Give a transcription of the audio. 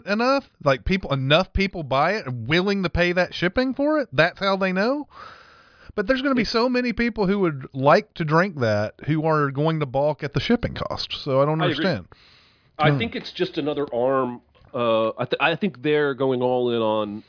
enough, like people, enough people buy it, willing to pay that shipping for it. That's how they know. But there's going to be so many people who would like to drink that who are going to balk at the shipping cost. So I don't understand. I I hmm. think it's just another arm. Uh, I, th- I, think they're going all in on